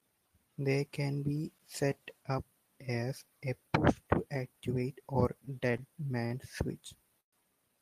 They can be set up as a push-to-activate or dead man's switch.